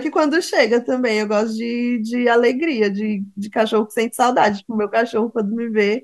que quando chega também, eu gosto de, de alegria, de, de cachorro que sente saudade. Tipo, meu cachorro, quando me vê,